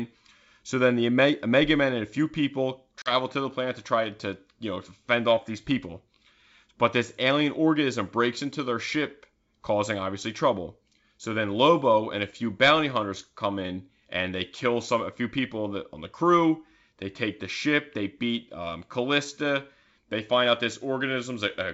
So then the Omega Men and a few people travel to the planet to try to you know to fend off these people. But this alien organism breaks into their ship, causing obviously trouble. So then Lobo and a few bounty hunters come in and they kill some a few people on the, on the crew. They take the ship. They beat um, Callista. They find out this organism's a, a